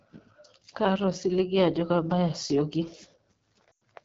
kaata osiligi ajo kabaya sioki